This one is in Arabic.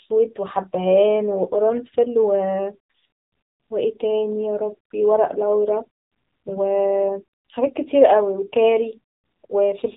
اسود وحبهان وقرنفل و... وايه تاني يا ربي ورق لورا وحاجات كتير قوي وكاري وفلفل